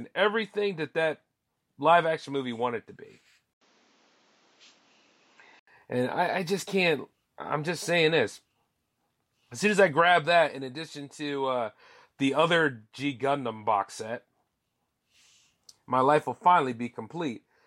and everything that that live action movie wanted to be. And I, I just can't I'm just saying this. As soon as I grab that, in addition to uh, the other G Gundam box set, my life will finally be complete.